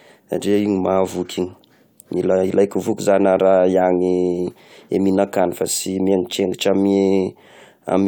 satria iny mahavoky igny, ila- ilaiko voky zagny aho raha iahy ny mihignakany fa sy miengitrengitra amy amy